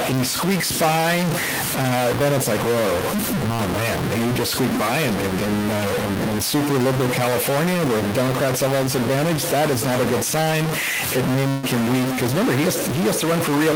he squeaks by, uh, then it's like, whoa, oh man, you just squeak by in in in, uh, in in super liberal California where the Democrats have all this advantage. That is not a good sign it may make him weak because remember he has he has to run for